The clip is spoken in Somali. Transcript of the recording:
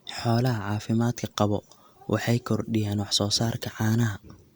Xoolaha caafimaadka qaba waxay kordhiyaan wax soo saarka caanaha.